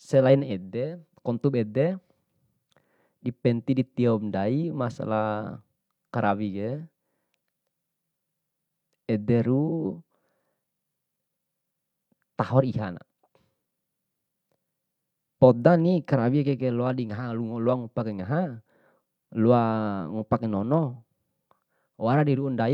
selain ede kontu ba ede, dipenti ditiop ndai, masala karawike ederu tahor ihana, podani karawike loa dingaha, dingupa kai ngaha loa ngupa kai nono, wara di ru'u ndaim